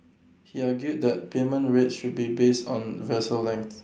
he argued that payment rates should be based on vessel length